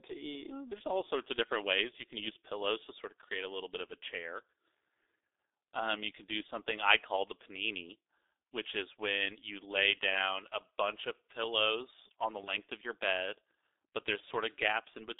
to eat. Uh, there's all sorts of different ways. You can use pillows to sort of create a little bit of a chair. Um, you can do something I call the panini, which is when you lay down a bunch of pillows on the length of your bed, but there's sort of gaps in